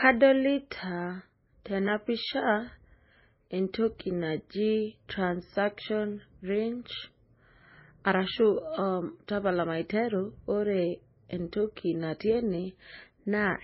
Kadolita tena pisha entoki naji transaction range, ashu ore entoki natii ene naa